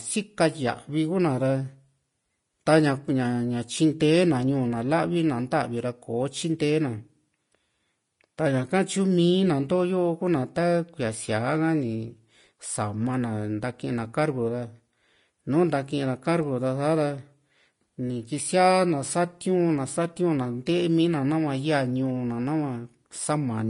sika yaavi kuuna ra taña ña tyinte na ñuu na la´vi na ntavi ra kò´o tyinte na taña ka tyo mii na into yo ku´na ta kuiaa siaa ha ni sama na ni tanki na kargo ra nùù ni ntaki ra kargo ra sa´ra ni kisia na satiu´na satiu´na ntee mi na nahua yaa ñuu na nahua samani